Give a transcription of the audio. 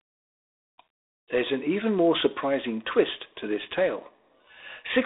There's an even more surprising twist to this tale. Six